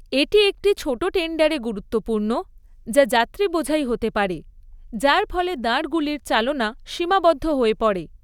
এটি একটি ছোট টেন্ডারে গুরুত্বপূর্ণ যা যাত্রীবোঝাই হতে পারে, যার ফলে দাঁড়গুলির চালনা সীমাবদ্ধ হয়ে পড়ে।